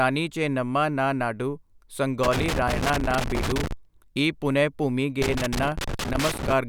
ਰਾਨੀ ਚੇਨੰਮਾ ਨਾ ਨਾਡੁ, ਸੰਗੋੱਲੀ ਰਾਯੱਣਾ ਨਾ ਬੀਡੂ, ਈ ਪੁਨਯ ਭੂਮੀ ਗੇ ਨੰਨਾ ਨਮਸਕਾਰਗਲੂ!